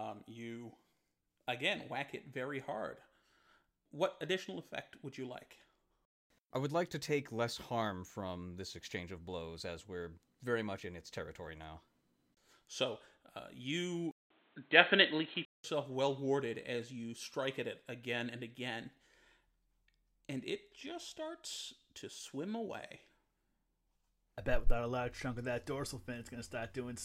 you again whack it very hard. What additional effect would you like? I would like to take less harm from this exchange of blows as we're very much in its territory now. So, uh, you definitely keep yourself well warded as you strike at it again and again. And it just starts to swim away. I bet without a large chunk of that dorsal fin, it's going to start doing